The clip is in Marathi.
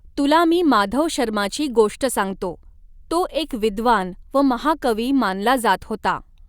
तुला मी माधवशर्माची गोष्ट सांगतो, तो एक विद्वान व महाकवी मानला जात होता.